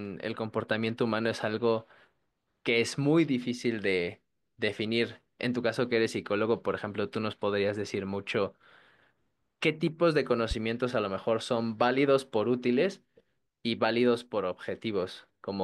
el comportamiento humano es algo que es muy difícil de definir. En tu caso, que eres psicólogo, por ejemplo, tú nos podrías decir mucho qué tipos de conocimientos a lo mejor son válidos por útiles y válidos por objetivos, como